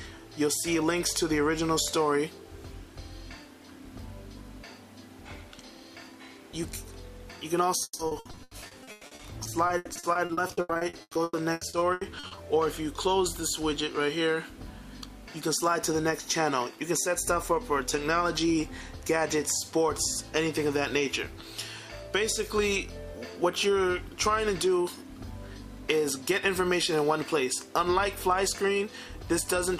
you'll see links to the original story you you can also slide slide left to right to go to the next story or if you close this widget right here you can slide to the next channel you can set stuff up for technology gadgets sports anything of that nature basically what you're trying to do is get information in one place. Unlike Fly Screen, this doesn't